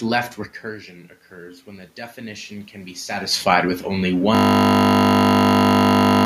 left recursion occurs when the definition can be satisfied with only one